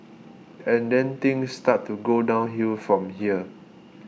and then things start to go downhill from here